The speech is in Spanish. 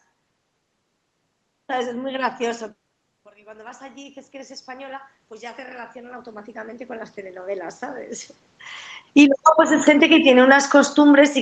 ¿Sabes? Es muy gracioso, porque cuando vas allí y dices que eres española, pues ya te relacionan automáticamente con las telenovelas, ¿sabes? Y luego, pues es gente que tiene unas costumbres y